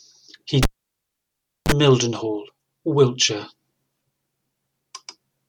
He Mildenhall, Wiltshire.